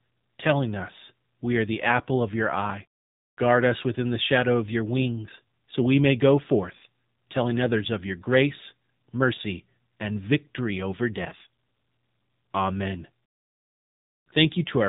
telling us we are the apple of your eye. Guard us within the shadow of your wings, so we may go forth, telling others of your grace, mercy, and victory over death. Amen. Thank you to our